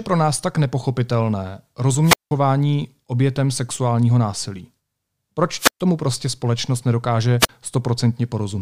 pro nás tak nepochopitelné rozumět chování obětem sexuálního násilí? Proč tomu prostě společnost nedokáže stoprocentně porozumět?